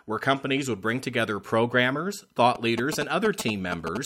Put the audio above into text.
where companies would bring together programmers, thought leaders, and other team members,